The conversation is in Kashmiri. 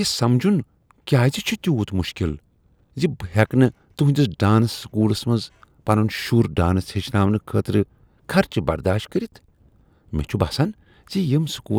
سمجن کیٛاز چھےٚ تیوٗت مشکل زِ بہٕ ہیکہٕ نہٕ تہنٛدس ڈانس سکولس منٛز پنٛن شر ڈانس ہیٚچھناونہٕ خٲطرٕ خرچہٕ برداشت کٔرتھ؟ مےٚ چھ باسان ز ییٚمۍ سکولن